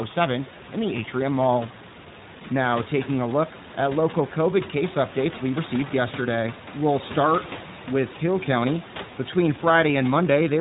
407 in the Atrium Mall. Now, taking a look at local COVID case updates we received yesterday. We'll start with Hill County. Between Friday and Monday, they